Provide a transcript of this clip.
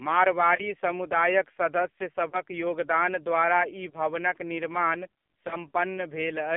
मारवाड़ी समुदायक सदस्यसभक योगदानद्वारा ई भवनक निर्माण सम्पन्न भेल